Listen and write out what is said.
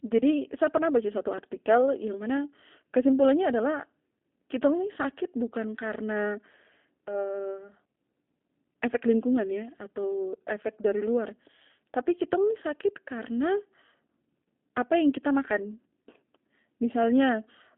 Jadi sa pernah baca satu artikel yang mana kesimpulannya adalah kitong nih sakit bukan karna efek lingkungan yah atau efek dari luar tapi kitong nih sakit karna apa yang kita makan misalnya